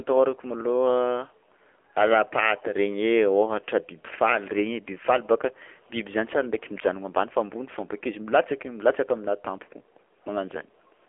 atahôrako malôha alapaty regny ai ôhatra biby faly regny ai, biby faly bôka biby zany tsary ndraiky mijanogno amabany fa ambony fao bake izy milatsaka milatsaka aminà tampôko, magnan-jany.